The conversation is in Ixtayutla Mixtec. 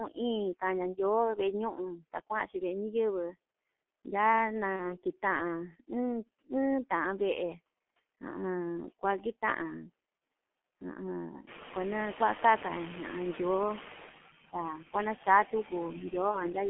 iin kaña ndyoo ve'e ñu'un ta kua'an‑chi ve'e ñiyɨvɨ ndyaa na kita'an ɨɨn ɨɨn ta'an ve'e kuakita'an kuana kuakaka ndyoo ta kuanachá tuku ndyoo ndya